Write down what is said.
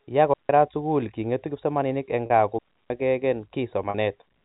ya ko kerat sukul king'etu kipsomaninik eng' gaa ku meken kiy somanet